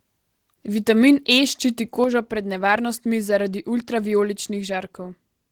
Vitamin E ščiti kožo pred nevarnostmi zaradi ultravijoličnih žarkov.